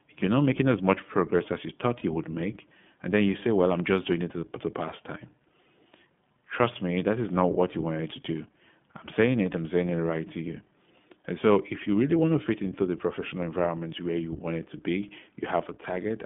you're not making as much progress as you thought you would make, and then you say, Well, I'm just doing it to, to pass time. Trust me, that is not what you wanted to do. I'm saying it, I'm saying it right to you. And so, if you really want to fit into the professional environment where you want it to be, you have a target.